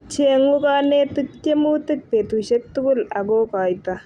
chengu konetic tiemutik betusiek tukul akukoito